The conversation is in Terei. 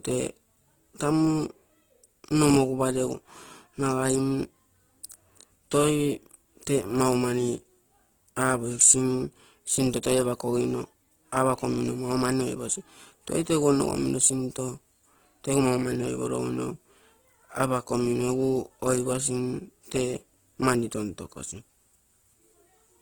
tee tamu nomogupa regu nagai mm aposi sinto toi apakomino maumani oiposi, toi tege onogomino tegu maumani apakomi egu ooiposi mm tee mani tontokosi.